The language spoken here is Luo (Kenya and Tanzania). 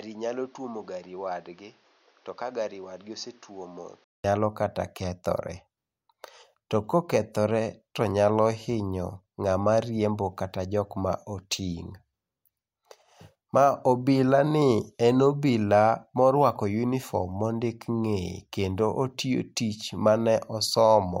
nyalo tuomo gari wadgi, to ka gari[c]s wadgi osetuomo to nyalo kata kethore. To kokethore to nyalo hinyo ng'ama riembo kata jok ma oting'. Ma obilani en obila morwako uniform mondik ng'eye kendo otiyo tich mane osomo,